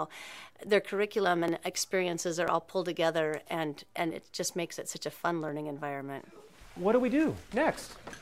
their curriculum and experiences are all pulled together, and, and it just makes it such a fun learning environment. What do we do next?